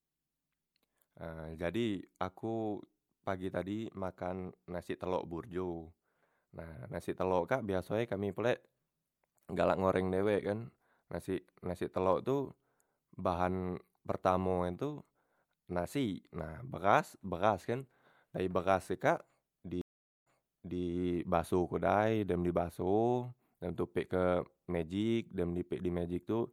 Nah jadi aku pagi tadi makan nasik telok burjo. Nah nasik telok kak biaso e kami pulek galak ngoreng dewek kan, nasik nasik telok tu bahan pertamo e tu nasik, nah beras beras kan air beras e kak di basoh di dai, dem di basoh dem tu pik ke mejik dem di pik ke mejik tu